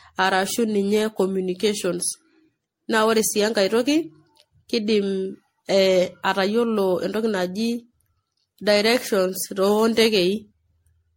arashu ninye communication. Naa ore sii enkai toki keidim atayiolou entoki naji direction too intekei.